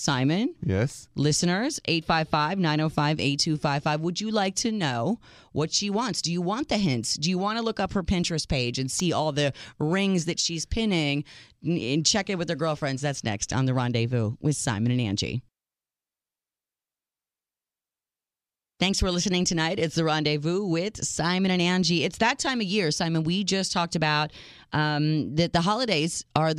Simon. Yes. Listeners, 855 905 8255. Would you like to know what she wants? Do you want the hints? Do you want to look up her Pinterest page and see all the rings that she's pinning and check in with her girlfriends? That's next on The Rendezvous with Simon and Angi. Thanks for listening tonight. It's the rendezvous with Simon and Angi. It's that time of year, Simon. We just talked about um, that the holidays are